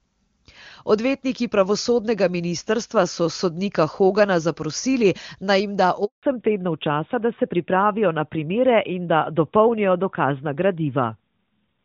Odvetniki pravosodnega ministrstva so sodnika Hogana zaprosili, naj jim da osem tednov časa, da se pripravijo na primere in da dopolnijo dokazna gradiva.